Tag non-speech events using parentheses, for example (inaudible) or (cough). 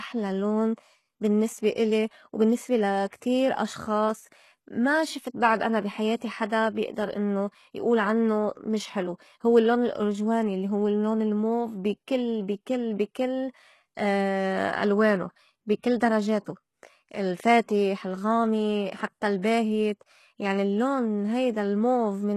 أحلى لون بالنّسبة إلي وبالنّسبة لا كتير أشخاص ما شفت بعد أنا بي حياتي حدا بيئدر إنّو يئول عنّو مش حلو هوّ اللّون الأرجواني الّي هوّ الّون الموف بي- كل- بي- كل- بي كل (hesitation) ألوانو، بي كل درجاتو، الفاتح، الغامئ، حتّى الباهت يعني اللّون هيدا الموف